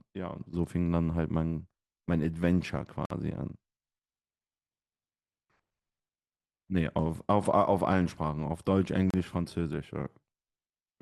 ja, so fing dann halt mein, mein Adventure quasi an. Nee, auf, auf, auf allen Sprachen, auf Deutsch, Englisch, Französisch. Ja.